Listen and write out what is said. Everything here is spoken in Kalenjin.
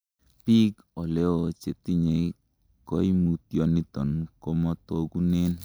Biik oleo chetinye koimotioniton komotokunen.